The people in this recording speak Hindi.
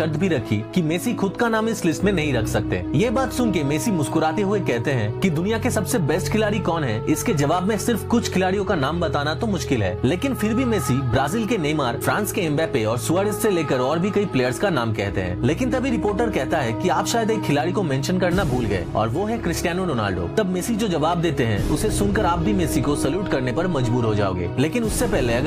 शर्त भी रखी कि मेसी खुद का नाम इस लिस्ट में नहीं रख सकते ये बात सुन के मेसी मुस्कुराते हुए कहते हैं कि दुनिया के सबसे बेस्ट खिलाड़ी कौन है इसके जवाब में सिर्फ कुछ खिलाड़ियों का नाम बताना तो मुश्किल है लेकिन फिर भी मेसी ब्राजील के नेमार फ्रांस के एम्बेपे और सुअर ऐसी लेकर और भी कई प्लेयर्स का नाम कहते हैं लेकिन तभी रिपोर्टर कहता है की आप शायद एक खिलाड़ी को मैंशन करना भूल गए और वो है क्रिस्टियानो रोनाल्डो तब मेसी जो जवाब देते हैं उसे सुनकर देखकर आप भी मेसी को सल्यूट करने पर मजबूर हो जाओगे लेकिन उससे पहले अगर